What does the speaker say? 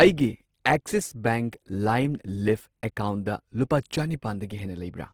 ꯑꯩꯒꯤ Axis bank ꯂꯥꯏꯝ ꯂꯤꯐ ꯑꯦꯀꯥꯎꯟꯠꯗ ꯂꯨꯄꯥ ꯆꯅꯤꯄꯥꯟꯗꯒꯤ ꯍꯦꯟꯅ ꯂꯩꯕ꯭ꯔꯥ꯫